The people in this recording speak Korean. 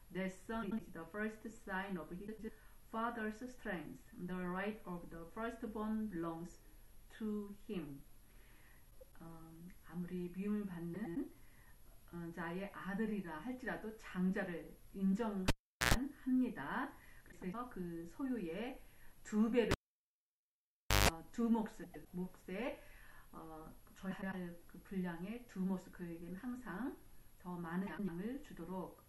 The son is the first sign of his father's strength. The right of the firstborn belongs to him. Um, 아무리 미움을 받는 어, 자의 아들이라 할지라도 장자를 인정해야만 합니다. 그래서 그 소유의 두 배를 어, 두 몫을 몫에 어, 줘야 할 그 분량의 두 몫을 그에게는 항상 더 많은 양을 주도록